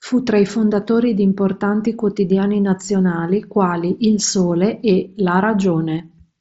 Fu tra i fondatori di importanti quotidiani nazionali quali "Il Sole" e "La Ragione".